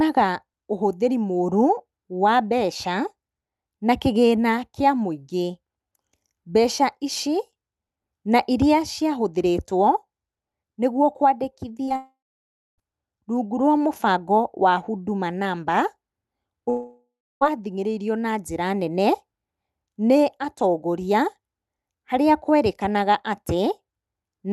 Nyonaga ũhũthĩri mũru wa mbeca na kĩgĩna kĩa mũingĩ. Mbeca ici na iria ciahũthĩrĩtwo nĩguo kwandĩkithia rungu rwa mũbango wa Huduma namba wathĩng'ĩrĩirio na njĩra nene nĩ atongoria. Harĩa kwerĩkanaga atĩ